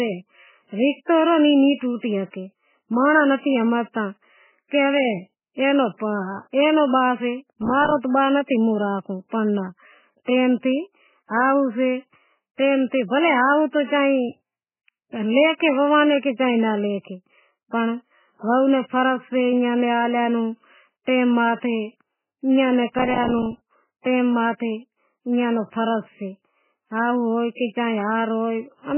رشتو ناں ٹوٹے مانڑاں نتھی ہمزتا کہ ہوے کہ اینو با سے ماں رو تو با نتھی موں راکھوں پنڑ ناں، ٹیم تھی ہائو سے ٹیم تھیں بھلیں ہائو بھلیں وہوئاں نیں لیکھے چاں ناں لیکھے پنڑ وہو نی فرض سے ایئاں نیں ہالیاں نوں ٹیم ماتھے ایئاں نو فرض سے، ہائو ہوئے چاں ہاہر ہوئے